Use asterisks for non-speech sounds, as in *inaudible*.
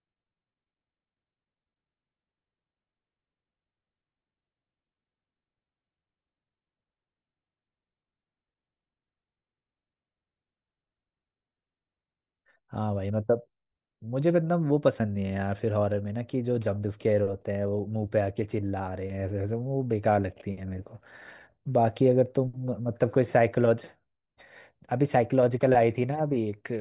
*laughs* हाँ भाई मतलब मुझे एकदम वो पसंद नहीं है यार फिर हॉरर में ना कि जो जंप स्केयर होते हैं वो मुंह पे आके चिल्ला रहे हैं ऐसे वैसे वो बेकार लगती है मेरे को बाकी अगर तुम मतलब कोई साइकोलॉज अभी साइकोलॉजिकल आई थी ना अभी एक